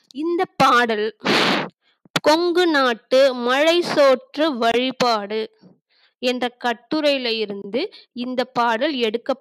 இந்த பாடல் கொங்கு நாட்டு மழை சோற்று வழிபாடு என்ற கட்டுரையிலிருந்து இருந்து இந்த பாடல்